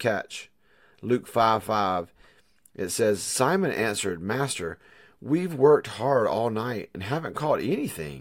catch. Luke 5 5, it says, Simon answered, Master, we've worked hard all night and haven't caught anything.